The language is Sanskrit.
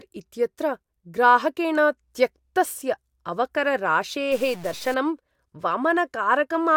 इत्यत्र ग्राहकेण त्यक्तस्य अवकरराशेः दर्शनं वमनकारकम्